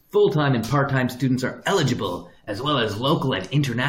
Full-time and part-time students are eligible, as well as local and internationals